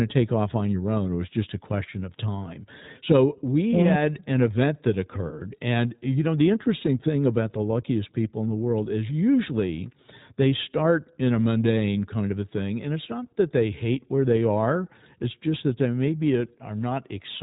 to take off on your own. It was just a question of time. So we yeah. had an event that occurred and you know the interesting thing about the luckiest people in the world is usually they start in a mundane kind of a thing and it's not that they hate where they are, it's just that they maybe are not excited